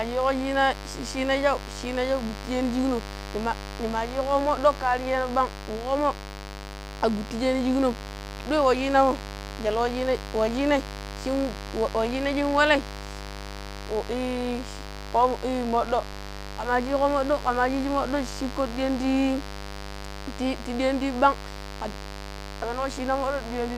shiƙo shina shina shaw shan shaw gbutti sheeno̱ shikno̱ ne maa shiƙo wu mo̱ɗɗo̱ karijeeno̱ ɓang wu ƙoomo̱ a gbuttisheeno̱ shikno̱m ɗoi wucciinamo̱ jwal wuciina wuciinai shin wuciiina shin walai i ƙoomo̱ i-i mo̱ɗɗo̱ ke maa ciiƙo mo̱ɗɗo̱ ƙe maaa ci ciiji mo̱ɗɗo̱ shikko ta diya̱a̱a ni tii ta ɗiya̱a̱ni ta yu bang.k ƙe penukƙo ciina mo̱ɗɗo ta diyan ta